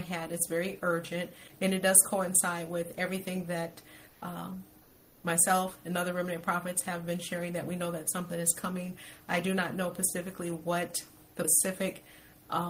had. It's very urgent and it does coincide with everything that um, myself and other remnant prophets have been sharing that we know that something is coming. I do not know specifically what the specific